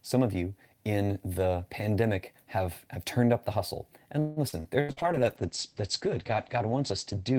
Some of you in the pandemic have, have turned up the hustle. And listen, there's a part of that that's, that's good. God, God wants us to do